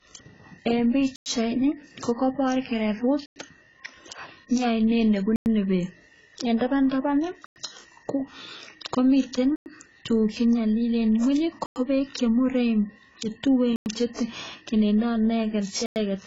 En pichaini ko koibor kererut, mi oinet ne bune beek. En taban taban ii komiten tuguk che nyolilen, en ng'weny ii ko beek che tuien che kenendo icheget